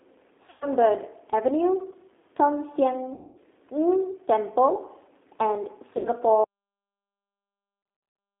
Sunbird Avenue Tong Sian Tng Temple and Singapore